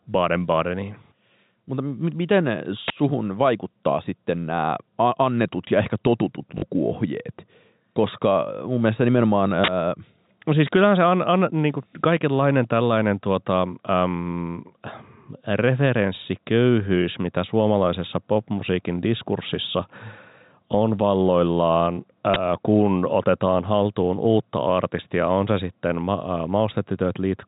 Baden-Badeniin. Mutta miten suhun vaikuttaa sitten nämä annetut ja ehkä totutut lukuohjeet? Koska mun mielestä nimenomaan... Ää... No siis kyllähän se an, an, niin kuin kaikenlainen tällainen tuota, äm, referenssiköyhyys, mitä suomalaisessa popmusiikin diskurssissa on valloillaan, kun otetaan haltuun uutta artistia, on se sitten ma- Maustetytöt, Litku,